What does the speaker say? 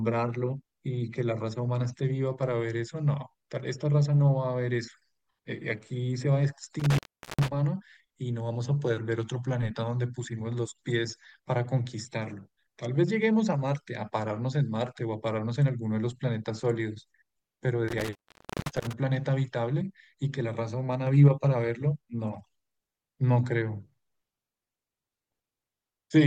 nombrarlo y que la raza humana esté viva para ver eso. No, tal- esta raza no va a ver eso. Eh, Aquí se va a extinguir humano y no vamos a poder ver otro planeta donde pusimos los pies para conquistarlo. Tal vez lleguemos a Marte, a pararnos en Marte o a pararnos en alguno de los planetas sólidos pero de planeta habitable y que la raza humana viva para verlo, no, no creo. Sí,